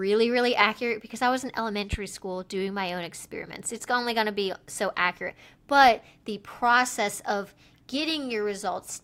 really, really accurate, because I was in elementary school doing my own experiments, it's only going to be so accurate. But the process of getting your results